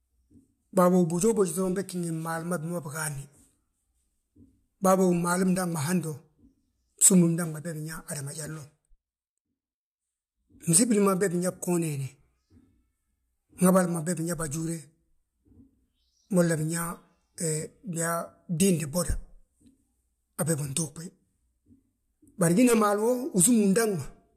waabo bojoo boji bég gí ngi maalu ma wi ma bigaadni. Bâbógi bmaalu mdaŋ ma hando, bsúmi mdaŋ ma be binyaa adama jalo. Msibili ma be binyaa goonee, mhabali ma, be binyaa bajúre, bolla binyaa, biyaa bdiindi bwoda habe bintuugbi. Bari wina maalu wo, usúmi undaŋ ma,